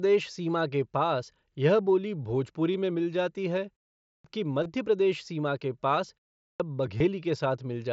प्रदेश सीमा के पास, यह बोली भोजपुरी में मिल जाती है, जबकि मध्य प्रदेश सीमा के पास बघेली के साथ मिल